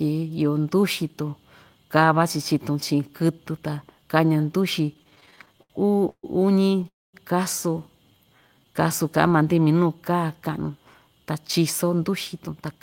tyi iyo nduxitun, kava‑chi chii‑tun chi'in kɨtɨ ta kaña nduxi uu, uni kasu kasu ka'an maa‑ndi minuu kaa ka'nu ta chiso nduxitun ta